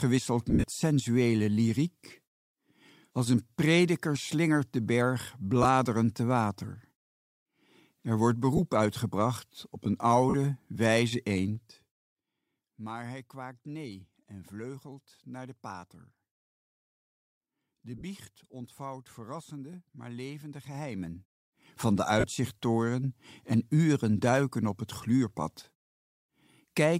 afgewisseld met sensuele lyriek. Als een prediker slingert de berg bladeren te water. Er wordt beroep uitgebracht op een oude, wijze eend. Maar hij kwaakt nee en vleugelt naar de pater. De biecht ontvouwt verrassende, maar levende geheimen. Van de uitzichttoren en uren duiken op het gluurpad